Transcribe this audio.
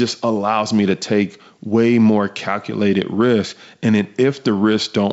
just allows me to take way more calculated risks. And then if the risks don't